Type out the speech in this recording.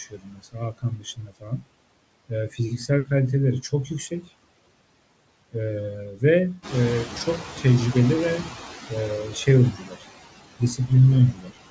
konuşuyorum mesela Hakan dışında falan e, fiziksel kaliteleri çok yüksek e, ve e, çok tecrübeli ve e, şey oyuncular disiplinli oyuncular.